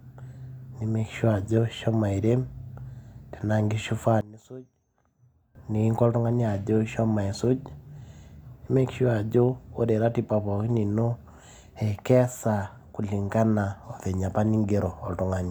ni make sure ajo ishomo airem tenaa nkishu ifaa nisuj ninko oltung'ani ajo ishomo aisuj make sure ajo ore ratiba ino ekeesa kulingana o venye apa ningero oltung'ani.